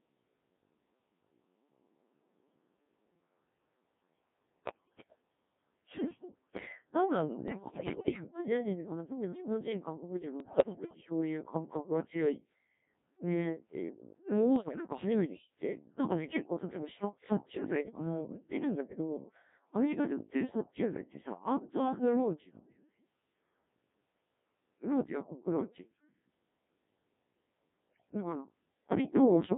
なんなんだろうね。まあ、アジア人、アジア人というか、まあ、特に日本人、韓国人は、まあ、特にそういう感覚が強いねっていうのを、なんか初めて知って、なんかね、結構、例えば殺、殺虫剤とかも売ってるんだけど、アメリカで売ってる殺虫剤ってさ、アントローチなんだよね。ローチがコックローチ。だから、アリとそう